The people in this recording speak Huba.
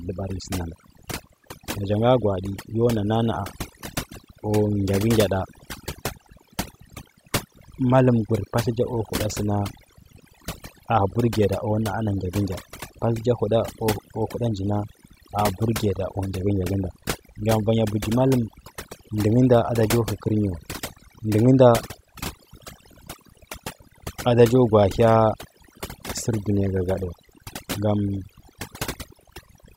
lɚlɚɓar nyi sɚ nda na ga gwaraɗi yo na na, a nara o gya ɚgya ɗa mallum gur patlɚ nja o huɗa sɚna a bur giya ɗɓa o na, a na gyakɚgya patla ja buɗa nji na a a burgiya ɗa o gyakɚ gyakɚ nda ngam vanya bɚgi mallum ndɚ nghɚ nda ada njo hɚ kɚrɚ nghɚ wa ndɚ ngɚ nda ada njo ga’a hya sɚr dunɚ ya gagaɗa wa ngam